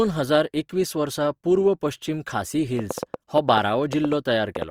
हजार एकवीस वर्सा पूर्व पश्चीम खासी हिल्स, हो बारावो जिल्लो तयार केलो.